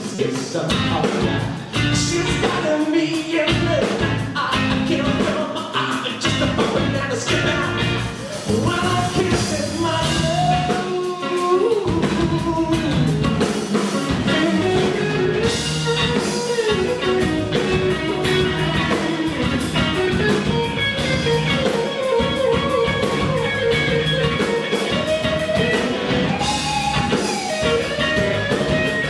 just Well, I